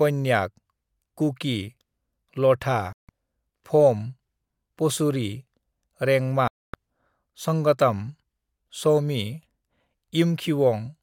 Konyak, Kuki, Lotha, Phom, Pochury, Rengma, Sangtam, Sumi, Yimkhiung,